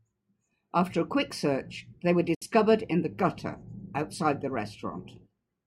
After a quick search, they were discovered in the gutter outside the restaurant.